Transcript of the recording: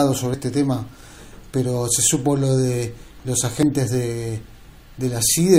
sobre este tema, pero se supo lo de los agentes de, de la CIDE